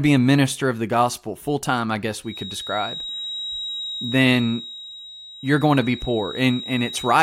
be a minister of the gospel, full time, I guess we could describe, then you're going to be poor. And, and it's right